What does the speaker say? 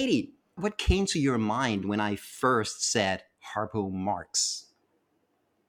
Katie, what came to your mind when I first said Harpo Marx?